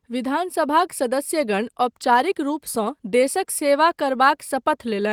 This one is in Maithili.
विधानसभाक सदस्यगण औपचारिक रूपसँ देशक सेवा करबाक शपथ